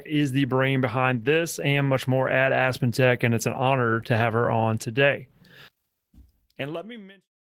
is the brain behind this and much more at Aspen Tech, and it's an honor to have her on today. And let me mention